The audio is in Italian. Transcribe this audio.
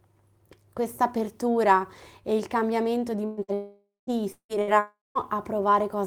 Questa apertura e il cambiamento di mentalità ispireranno a provare cose